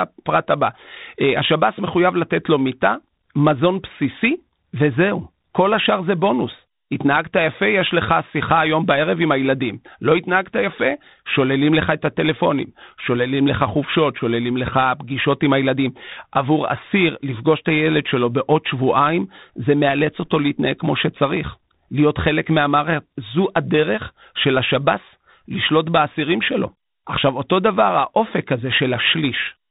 לפרט הבא. אה, השב"ס מחויב לתת לו מיטה, מזון בסיסי, וזהו. כל השאר זה בונוס. התנהגת יפה, יש לך שיחה היום בערב עם הילדים. לא התנהגת יפה, שוללים לך את הטלפונים, שוללים לך חופשות, שוללים לך פגישות עם הילדים. עבור אסיר, לפגוש את הילד שלו בעוד שבועיים, זה מאלץ אותו להתנהג כמו שצריך. להיות חלק מהמערכת. זו הדרך של השב"ס לשלוט באסירים שלו. עכשיו, אותו דבר, האופק הזה של השליש,